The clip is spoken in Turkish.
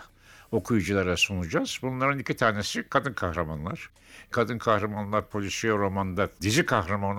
okuyuculara sunacağız. Bunların iki tanesi kadın kahramanlar. Kadın kahramanlar polisiye romanda dizi kahramanı